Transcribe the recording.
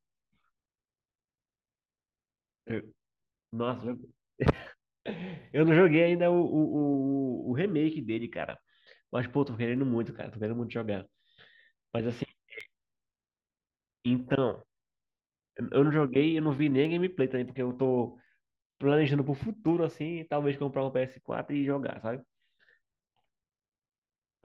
Eu- Nossa, eu eu não joguei ainda o, o, o, o remake dele, cara. Mas, pô, tô querendo muito, cara. Tô querendo muito jogar. Mas assim, então, eu eu não joguei, eu não vi nem a gameplay também, porque eu tô planejando pro futuro, assim, talvez comprar um ps quatro e jogar, sabe?